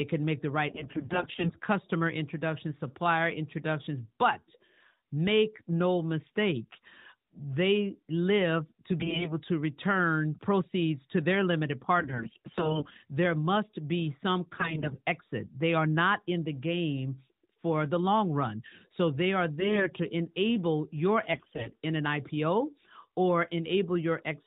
can make the right introductions, customer introductions, supplier introductions, but Make no mistake, they live to be able to return proceeds to their limited partners. So there must be some kind of exit. They are not in the game for the long run. So they are there to enable your exit in an IPO or enable your exit